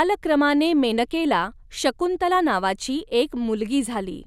कालक्रमाने मेनकेला शकुंतला नावाची एक मुलगी झाली.